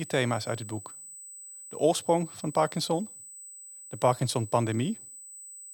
thema's uit het boek. De oorsprong van Parkinson, de Parkinson-pandemie,